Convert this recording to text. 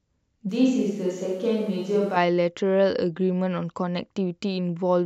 this is the second major bilateral agreement on connectivity involving